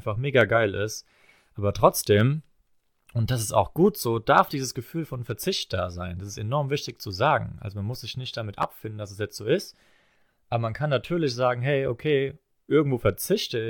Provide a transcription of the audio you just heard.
einfach mega geil ist. Aber trotzdem und das ist auch gut so, darf dieses Gefühl von Verzicht da sein. Das ist enorm wichtig zu sagen. Also man muss sich nicht damit abfinden, dass es jetzt so ist. Aber man kann natürlich sagen, hey, okay, irgendwo verzichte